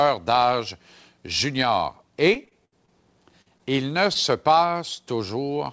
d'âge junior. Et il ne se passe toujours